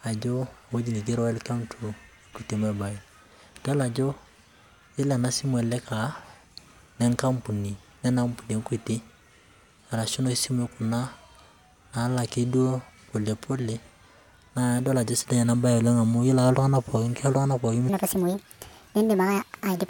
ajo ewueji nigero welcome to equity mobile idol ajo yiolo ena simu elelek ah ne kapuni nena ampuni e equity arashu noshi simui kuna nalaki duo pole pole naa adol ajo sidai ena bae oleng amu, kisho iltunganak pookin minoto simui nidim ake aidiposita